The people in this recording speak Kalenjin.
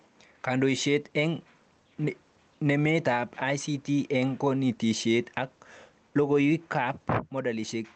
Kandoishet eng nametab ICT eng konetishet ak lagukab modulishek